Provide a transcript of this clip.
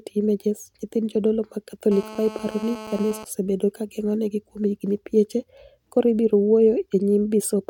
Getty Images niyithinid jodolo mag Katholik ma paro nii kaniisa osebedo ka 'genig'ogi' kuom hignii pieche, koro biro wuoyo e niyim bisop